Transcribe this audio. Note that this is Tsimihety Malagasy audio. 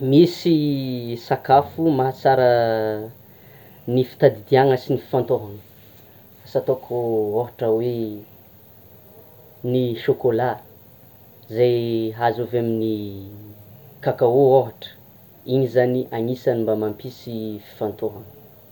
Misy sakafo mahatsara ny fitadidiana sy ny fifantôhana asa ataoko ohatra hoe: ny chocolat zay azo avy amin'ny cacao ohatra; iny zany anisan'ny mba mampisy ny fifantôhana.